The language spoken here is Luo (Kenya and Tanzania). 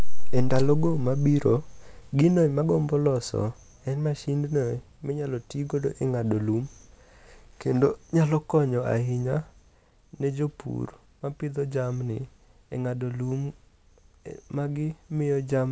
E ndalogo mabiro ginoe magombo loso en mashindno minyalo tigodo e ng'ado lum kendo nyalo konyo ahinya ne jopur mapidho jamni e ng'ado lum magimiyo jamni